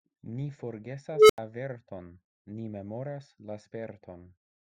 Ni forgesas averton, ni memoras la sperton.